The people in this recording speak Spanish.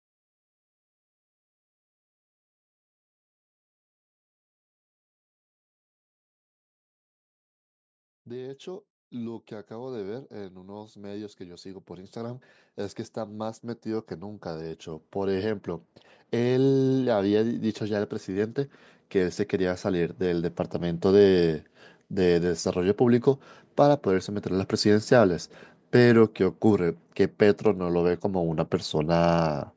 De hecho, lo que acabo de ver en unos medios que yo sigo por Instagram es que está más metido que nunca, de hecho. Por ejemplo, él había di- dicho ya al presidente que él se quería salir del Departamento de, de Desarrollo Público para poderse meter en las presidenciales. Pero, ¿qué ocurre? Que Petro no lo ve como una persona